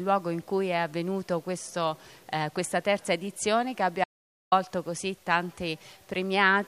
luogo in cui è avvenuto questo, eh, questa terza edizione che abbia accolto così tanti premiati